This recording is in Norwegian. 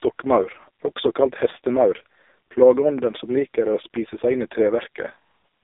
stokkmaur, også kalt hestemaur, plageånden som liker å spise seg inn i treverket?